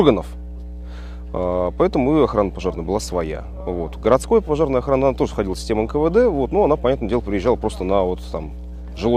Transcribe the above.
органов, а, поэтому и охрана пожарная была своя. Вот. Городская пожарная охрана она тоже входила в систему НКВД, вот, но она, понятное дело, приезжала просто на вот там жилой